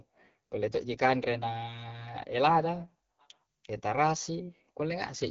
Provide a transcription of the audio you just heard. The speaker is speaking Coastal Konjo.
kulle to'ji kanre na lada, tarasi, kulle ngase'